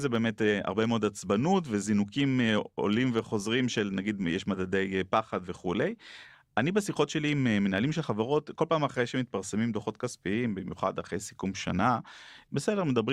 זה באמת uh, הרבה מאוד עצבנות וזינוקים uh, עולים וחוזרים של נגיד יש מדדי אה, פחד וכולי. אני בשיחות שלי עם אה, מנהלים של חברות כל פעם אחרי שמתפרסמים דוחות כספיים במיוחד אחרי סיכום שנה בסדר מדברים